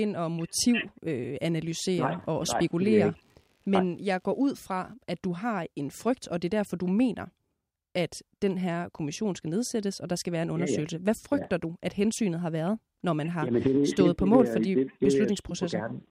ind og motivanalysere øh, og spekulere, nej, men nej. jeg går ud fra, at du har en frygt, og det er derfor, du mener, at den her kommission skal nedsættes, og der skal være en undersøgelse. Ja, ja. Hvad frygter ja. du, at hensynet har været, når man har Jamen, det, stået det, det, på mål det, for de det, det, beslutningsprocesser? Det, det,